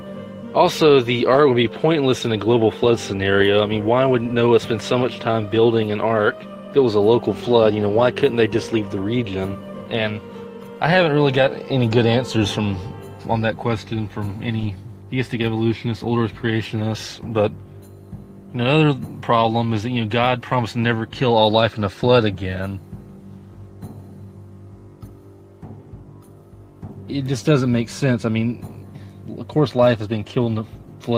Also, the ark would be pointless in a global flood scenario. I mean, why would Noah spend so much time building an ark if it was a local flood? You know, why couldn't they just leave the region? And I haven't really got any good answers from on that question from any theistic evolutionists, old earth creationists, but another problem is that you know God promised to never kill all life in a flood again. It just doesn't make sense. I mean, of course life has been killed in the flood